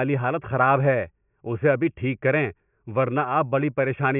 حالت خراب ہے! اسے ابھی ٹھیک کریں ورنہ آپ بڑی پریشانی